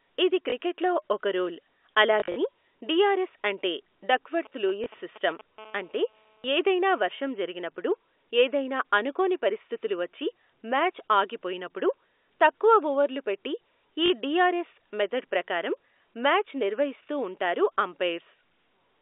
ఇది క్రికెట్ లో ఒక రూల్, అలాగని డిఆర్ఎస్ అంటే డక్వర్త్ లూయిస్ సిస్టం. అంటే ఏదైనా వర్షం జరిగినప్పుడు, ఏదైనా అనుకోని పరిస్థితులు వచ్చి మ్యాచ్ ఆగిపోయినప్పుడు, తక్కువ ఓవర్లు పెట్టి ఈ డిఆర్ఎస్ మెథడ్ ప్రకారం మ్యాచ్ నిర్వసిస్తూ ఉంటారు అంపైయర్స్.